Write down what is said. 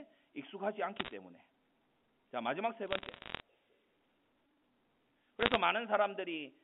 익숙하지 않기 때문에. 자, 마지막 세 번째. 그래서 많은 사람들이